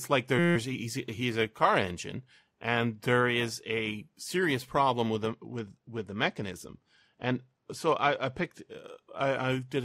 like there's he's he's a car engine, and there is a serious problem with the with with the mechanism, and so I, I picked uh, I, I did a